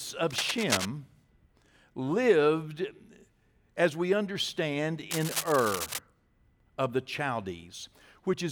of Shem lived, as we understand, in Ur of the Chaldees which is